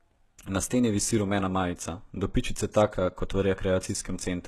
Na steni visi rumena majica, do pičice taka kot v rekreacijskem centru.